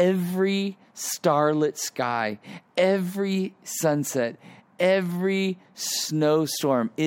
every starlit sky, every sunset, every snowstorm